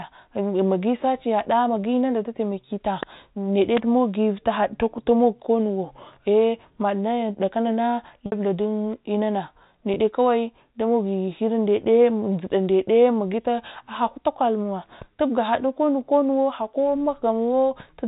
magi search-chigaɗa magi inuda dataimaki ta need tumogi vita hadtok tomog konnuwuwo ow madna kanana labla dun ina ebe magita aha ghuta ku ale mowa tubga hadu konu konuwo hakowa mangamowo